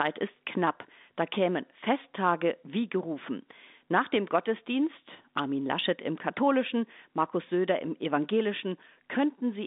Zeit ist knapp. Da kämen Festtage wie gerufen. Nach dem Gottesdienst, Armin Laschet im katholischen, Markus Söder im evangelischen, könnten sie